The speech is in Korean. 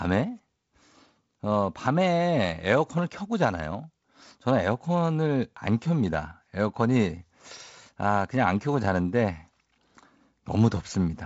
밤에? 어, 밤에 에어컨을 켜고 자나요 저는 에어컨을 안 켭니다. 에어컨이 아, 그냥 안 켜고 자는데 너무 덥습니다.